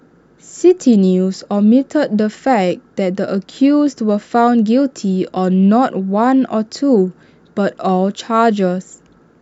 City News omitted the fact that the accused were found guilty on not one or two but all charges